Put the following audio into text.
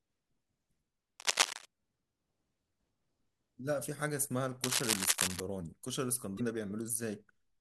لا في حاجة اسمها الكشري الاسكندراني الكشري الاسكندراني ده بيعملوه ازاي